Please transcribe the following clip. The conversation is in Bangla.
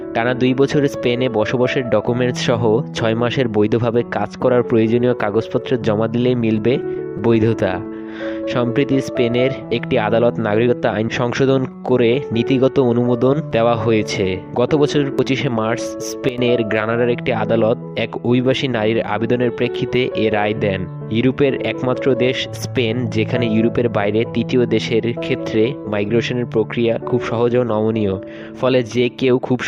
টানা দুই বছর স্পেনে বসবাসের ডকুমেন্টস সহ ছয় মাসের বৈধভাবে কাজ করার প্রয়োজনীয় কাগজপত্র জমা দিলেই মিলবে বৈধতা সম্প্রতি স্পেনের একটি আদালত নাগরিকত্ব আইন সংশোধন করে নীতিগত অনুমোদন দেওয়া হয়েছে গত বছর পঁচিশে মার্চ স্পেনের গ্রানাডার একটি আদালত এক অভিবাসী নারীর আবেদনের প্রেক্ষিতে এ রায় দেন ইউরোপের একমাত্র দেশ স্পেন যেখানে ইউরোপের বাইরে তৃতীয় দেশের ক্ষেত্রে মাইগ্রেশনের প্রক্রিয়া খুব সহজ ও নমনীয় ফলে যে কেউ খুব